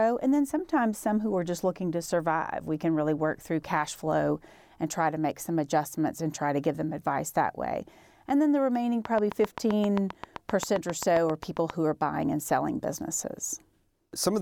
and then sometimes some who are just looking to survive. We can really work through cash flow and try to make some adjustments and try to give them advice that way. And then the remaining probably 15 percent or so are people who are buying and selling businesses. Some of